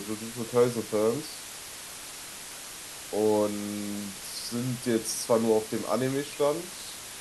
Jujutsu Kaisen-Fans und sind jetzt zwar nur auf dem Anime-Stand,